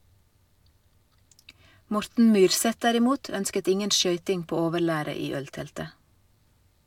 Morten Myrseth derimot, ønsket ingen skøyting på overlæret i ølteltet.